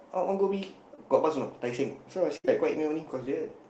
want to go Ubi got bus or no Tai-Seng just now I see like quite near only consider